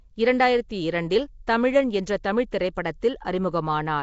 இரண்டாயிரத்தி இரண்டில் தமிழன் என்ற தமிழ்த் திரைப்படத்தில் அறிமுகமானார்.